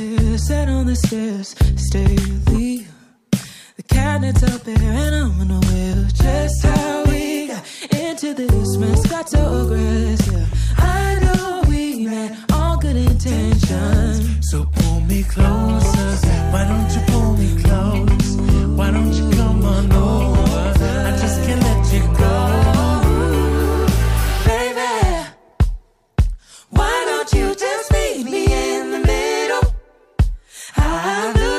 there, sat on the stairs, stay leave cabinets up there and I'm in a wheel. Just how we got into this mess got so aggressive. I know we meant all good intentions. So pull me close.